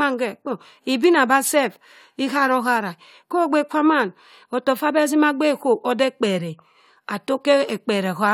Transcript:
ghe. ibinaba sef, iharohara. Ho ogbe kwamann otok ffa abeh asima agbo egho ode ekperr eh. atte okha ekperr ohama